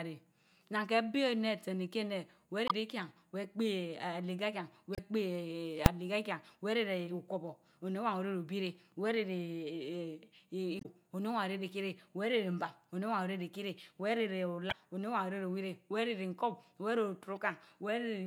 réh no keh bé ench ka tseni xi ane weh reri ken, wea tepité aligė kien, wek kpice alige kian, weh rerie utkárbór oni ownn orch rübi reh, weh rehri itpo, oni owan orégritki reh, wen rehri mbam, oni owan oreytikirch, weh nehri olad oni ovwan oreyriri rèh, wan rehri ncup, weh rehni otorocan, wen